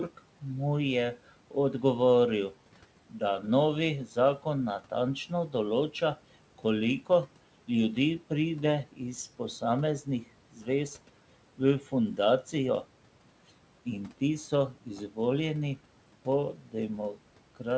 mu je odgovoril, da novi zakon natančno določa, koliko ljudi pride iz posameznih zvez v fundacijo, in ti so izvoljeni po demokratičnem